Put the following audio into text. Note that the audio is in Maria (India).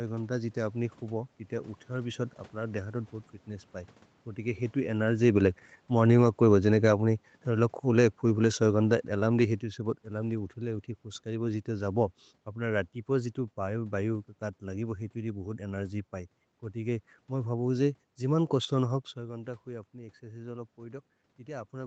खूए, किसुमान नौ गंडाई खूए। किसु मरावने गंडाई खूए किसुमान गंडाईे, ओर राख़ हो गिउन जाते, तो जब समय कोई के लिए मिलाओं को अस्थाज महरारे काम करोगा हुआ। ये अजसी अपनी एक्या कह और संगेन को हदे